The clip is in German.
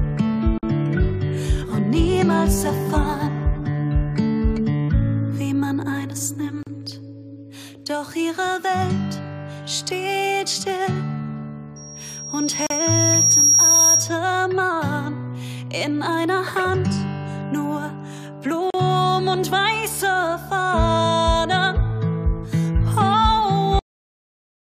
erfahren, wie man eines nimmt. Doch ihre Welt steht still und hält den Atem an. In einer Hand nur Blumen und weiße Farben.